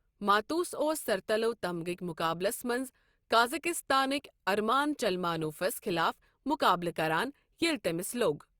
ماتوس اوس سَرتَلو تمغٕکۍ مُقابلَس منٛز قازقستانٕکۍ ارمان چلمانوفَس خِلاف مُقابلہٕ کران ییٚلہِ تٔمِس لوٚگ۔